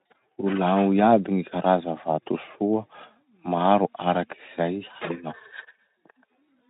Volagno iaby gny karaza vatosoa maro arak'izay hainao.